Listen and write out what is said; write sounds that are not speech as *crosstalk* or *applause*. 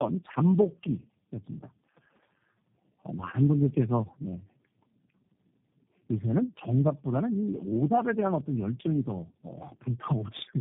잠복기였습니다. 어, 많은 분들께서 네, 요새는 정답보다는 이 오답에 대한 어떤 열정이 더 어, *laughs* 불타오르시는